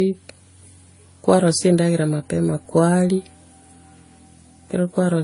kwarosia endagera mapema kwaria, ekero kwarosirie